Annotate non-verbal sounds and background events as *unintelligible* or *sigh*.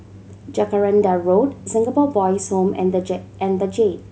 Jacaranda Road Singapore Boys' Home and the *unintelligible* and The Jade